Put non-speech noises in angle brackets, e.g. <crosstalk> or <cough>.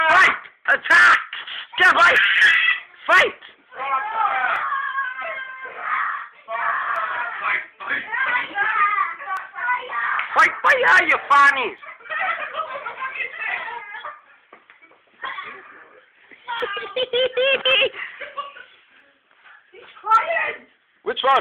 Fight! Attack! Get fight! Fight! Fight, fight, how you fannies! <laughs> Which